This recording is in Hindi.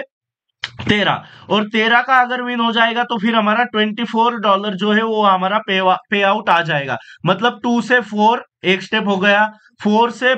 तेरह और तेरह का अगर विन हो जाएगा तो फिर हमारा ट्वेंटी फोर डॉलर जो है वो हमारा पे, पे आउट आ जाएगा मतलब टू से फोर एक स्टेप हो गया फोर से